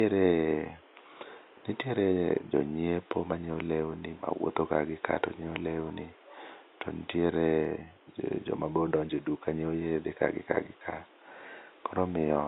nitiere jonyiepo mayiewo lewni. Ma wuotho ka gi ka to nyiewo lewni, to nitiere joma bedonje duka nyiewo yedhe ka gi ka gi ka. Koro omiyo